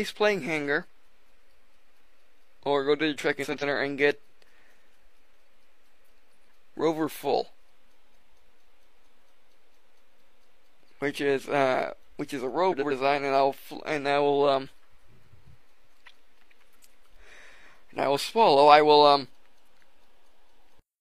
plane hangar, or go to the trekking center and get rover full, which is uh, which is a rover design, and I'll and I will um I will swallow. I will, um...